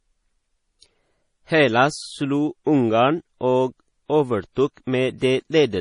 Hellas slo Ungarn, og overtok med det